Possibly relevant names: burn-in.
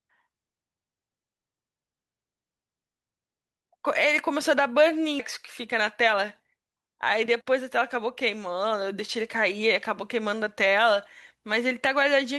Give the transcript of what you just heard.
co- Ele começou a dar burn-in, reflexo que fica na tela. Aí depois a tela acabou queimando, eu deixei ele cair, aí acabou queimando a tela. Mas ele tá guardadinho